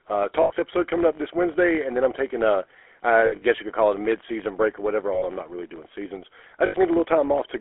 talks episode coming up this Wednesday, and then I'm taking a, I guess you could call it a mid season break or whatever, although I'm not really doing seasons. I just need a little time off to